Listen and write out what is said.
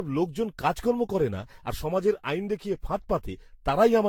লোকজন কাজকর্ম করে না আর সমাজের আইন দেখিয়ে ফাঁদ পাতে, তারাই আমার